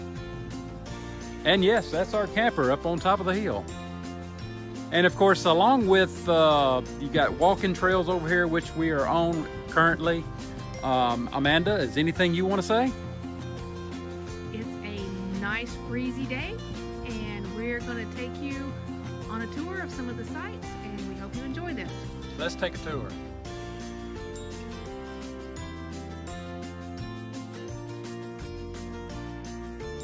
And yes, that's our camper up on top of the hill. And of course, along with, uh, you got walking trails over here, which we are on currently. Um, Amanda, is anything you want to say? It's a nice breezy day, and we're going to take you on a tour of some of the sites, and we hope you enjoy this. Let's take a tour.